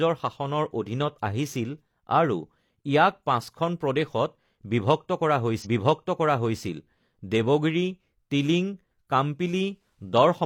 শাসনৰ অধীনত আহিছিল আৰু ইয়াক পাঁচখন প্ৰদেশত বিভক্ত কৰা হৈছিল-দেৱগিৰী, টিলিং, কাম্পিলি,